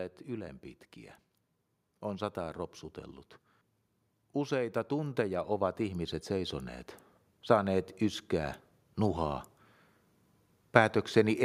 ylenpitkiä. On sataa ropsutellut. Useita tunteja ovat ihmiset seisoneet, saaneet yskää, nuhaa. Päätökseni